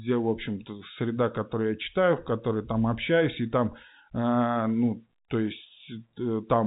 в общем-то, среда, которую я читаю, в которой там общаюсь, и там, э, ну, то есть э, там